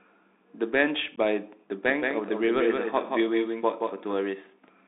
the bench by the bank of the river is a hot viewing spot for tourists